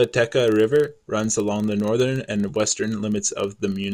Choluteca River runs along the northern and western limits of the